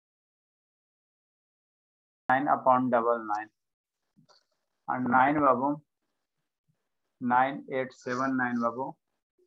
nine upon double nine और nine बाबू nine eight seven nine बाबू